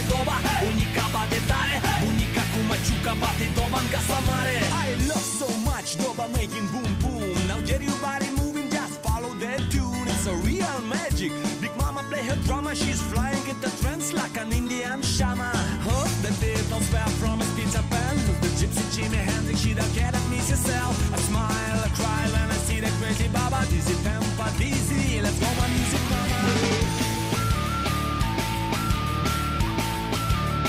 doba, bunica bate tare Bunica cu măciucă bate doba în casa mare I love so much doba making boom boom Now get your body moving just follow that tune It's a real magic Big mama play her drama She's flying at the trance like an Indian shaman